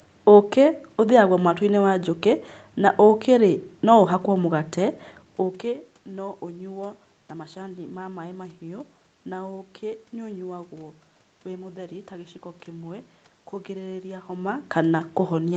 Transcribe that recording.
Ũkĩ ũthĩagwo mwatũ inĩ wa njũkĩ na ũkĩ rĩ, no ũhakwo mũgate ũkĩ no ũyuo na macani ma maĩ mahiũ na ũkĩ nĩ ũnyũagwo wĩ mũtheri, ta gĩciko kimwe kũgĩrĩria homa kana kũhonia